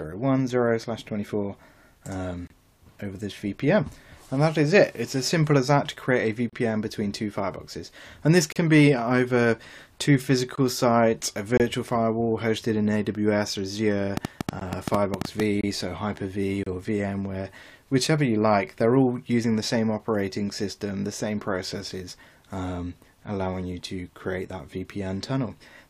10.0.1.0 slash 24 um, over this VPN. And that is it. It's as simple as that to create a VPN between two fireboxes. And this can be either two physical sites, a virtual firewall hosted in AWS or Azure, uh, Firebox V, so Hyper-V or VMware, whichever you like, they're all using the same operating system, the same processes, um, allowing you to create that VPN tunnel.